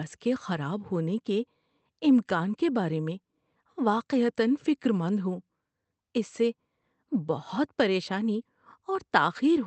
بس کے خراب ہونے کے امکان کے بارے میں واقعتاََ فکر مند ہوں۔ اس سے بہت پریشانی اور تاخیر